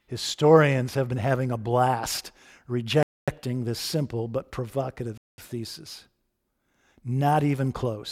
Historians have been having a blast rejecting this simple but provocative thesis. Not even close,